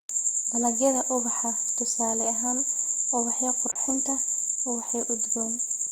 Dalagyada ubaxa: tusaale ahaan, ubaxyo qurxinta, ubaxyo udgoon.